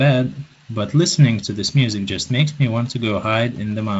bad, but listening to this music just makes me want to go hide in the